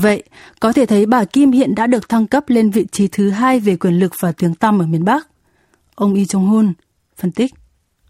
vậy, có thể thấy bà Kim hiện đã được thăng cấp lên vị trí thứ hai về quyền lực và tiếng tăm ở miền Bắc. Ông Lee Jong-hun phân tích.